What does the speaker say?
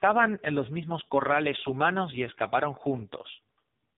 estaban en los mismos corrales humanos y escaparon juntos.